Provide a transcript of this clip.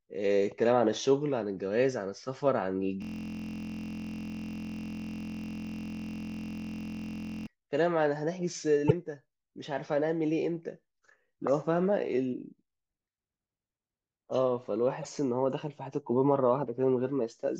آه، كلام عن الشغل عن الجواز عن السفر عن كلام عن هنحجز لعب امتى مش عارف هنعمل ايه امتى اللي هو فاهمة ال... اه فالواحد حس ان هو دخل في حياة الكوبايه مرة واحدة كده من غير ما يستأذن